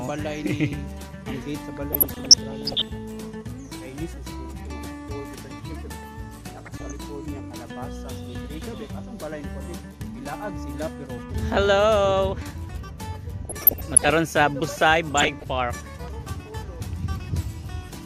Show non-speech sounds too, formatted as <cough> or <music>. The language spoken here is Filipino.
balay ni <laughs> ang gate sa balay ni Subitrano. Chinese is going to tour different children. Napas California, Calabasas, Rodrigo, Bekasang balay ni Ilaag sila pero... Hello! Nataron sa Busay Bike Park.